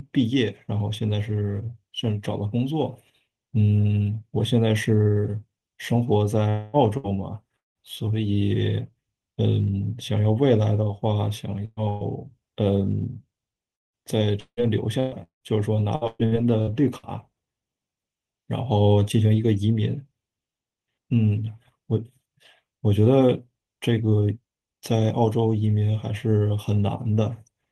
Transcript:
毕业，然后现在是现在找到工作。嗯，我现在是生活在澳洲嘛，所以嗯，想要未来的话，想要嗯在这边留下来，就是说拿到这边的绿卡，然后进行一个移民。嗯，我我觉得这个在澳洲移民还是很难的。